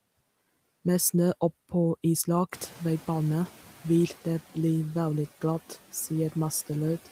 Med snø oppå islagt veibane vil det bli veldig glatt, sier Masterød.